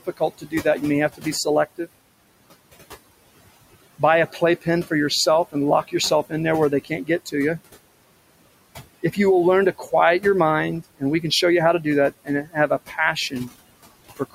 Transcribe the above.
difficult to do that. You may have to be selective. Buy a playpen for yourself and lock yourself in there where they can't get to you. If you will learn to quiet your mind, and we can show you how to do that, and have a passion for